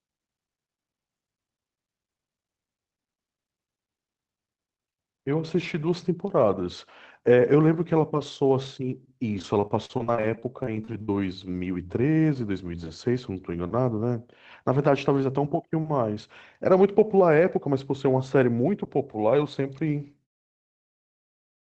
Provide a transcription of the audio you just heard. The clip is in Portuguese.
Eu assisti duas temporadas. É, eu lembro que ela passou assim, isso, ela passou na época entre dois mil e 2016, se eu não estou enganado, né? Na verdade, talvez até um pouquinho mais. Era muito popular à época, mas por ser uma série muito popular, eu sempre dei uma fugida,